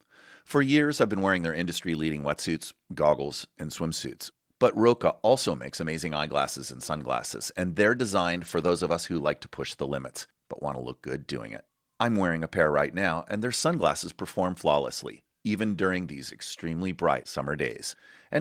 For years, I've been wearing their industry leading wetsuits, goggles, and swimsuits. But Roka also makes amazing eyeglasses and sunglasses, and they're designed for those of us who like to push the limits, but want to look good doing it. I'm wearing a pair right now, and their sunglasses perform flawlessly even during these extremely bright summer days. And